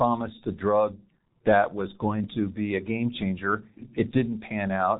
promised a drug that was going to be a game changer. It didn't pan out